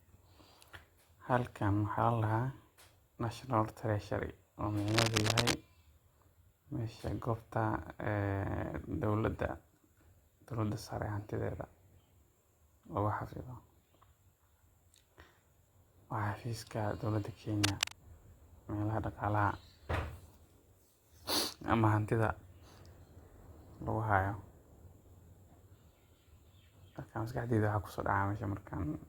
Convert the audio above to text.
Halkan waxaa ladahaa national treasury oo micnaheeda tahay meesha goobta dowlada sare hantideeda, waa xafiiska dowlada Kenya ee daqaalaha hantida lagu haayo, marka maskaxdeyda waxaa kusoo dacaaya markaan